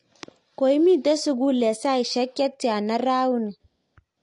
koimite sukul eng' saisiek che tyana rauni?